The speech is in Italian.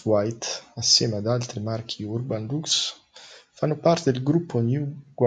Off-White assieme ad altri marchi Urban Luxe fanno parte del gruppo New